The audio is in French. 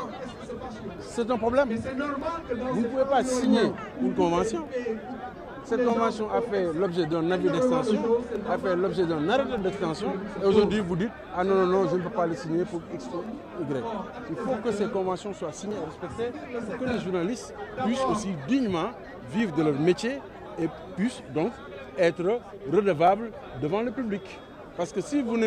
C'est un problème. Vous ne pouvez pas signer une convention. Cette convention a fait l'objet d'un avis d'extension, a fait l'objet d'un arrêt d'extension, et aujourd'hui vous dites Ah non, non, non, je ne peux pas le signer pour X ou Y. Il faut que ces conventions soient signées et respectées pour que les journalistes puissent aussi dignement vivre de leur métier et puissent donc être redevables devant le public. Parce que si vous ne